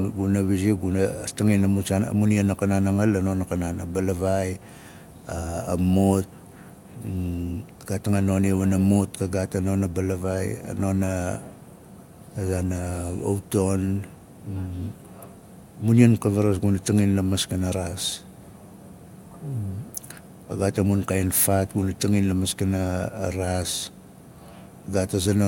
non a kanaan a balawaai a- a mut ka gaat anga a non iwana mut ka gaat a non a balavaai a non a zaan a- a zaan a- auton a mun ian ka varas guna tangin la maskana raas ka gaat a mun kaain faat guna tangin la maskang a raas ka gaat a zanon